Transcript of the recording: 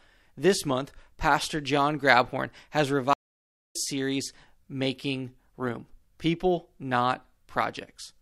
This month, Pastor John Grabhorn has revived his series, Making Room People, Not Projects.